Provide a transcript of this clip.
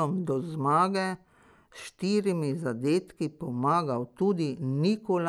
do zmage s štirimi zadetki pomagal tudi Nikola